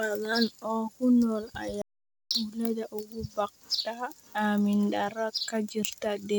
badan oo ku nool ayaa iskuullada uga baaqda amni-darrada ka jirta